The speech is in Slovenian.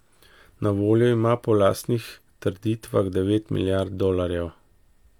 Na voljo ima po lastnih trditvah devet milijard dolarjev.